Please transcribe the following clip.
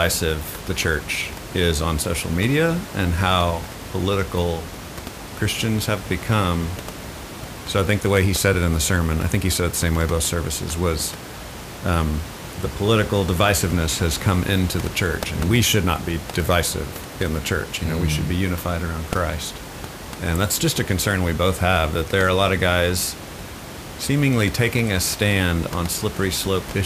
divisive the church is on social media and how political Christians have become. So I think the way he said it in the sermon, I think he said it the same way both services was um, the political divisiveness has come into the church, and we should not be divisive in the church. You know, mm. we should be mm. unified around Christ. And that's just a concern we both have that there are a lot of guys seemingly taking a stand on slippery slope